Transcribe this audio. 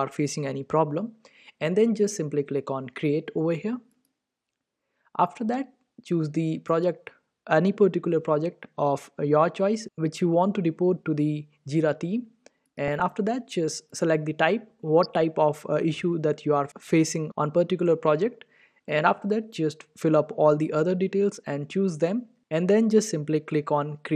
are facing any problem and then just simply click on create over here. After that choose the project any particular project of your choice which you want to report to the Jira team and after that just select the type what type of uh, issue that you are facing on particular project and after that just fill up all the other details and choose them and then just simply click on